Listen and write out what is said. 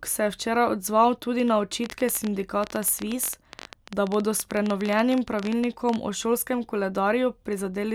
se je včeraj odzval tudi na očitke sindikata Sviz, da bodo s prenovljenim pravilnikom o šolskem koledarju prizadeli